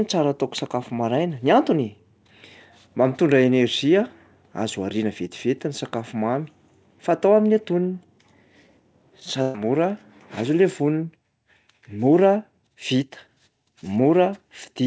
no tsara ataoko sakafo maraina. Ny antony? Mba mitondra énergie a, azo ariana vetivety ny sakafo mamy fa atao amin'ny antonony, sady mora azo levonina mora vita, mora vidiana,